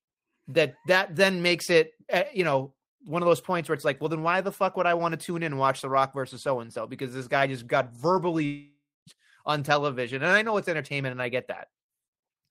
That that then makes it eh, you know one of those points where it's like, well, then why the fuck would I want to tune in and watch The Rock versus so and so? Because this guy just got verbally on television, and I know it's entertainment, and I get that.